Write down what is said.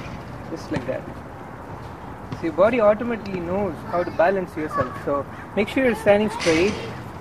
Just like that. So your body automatically knows how to balance yourself. So make sure you're standing straight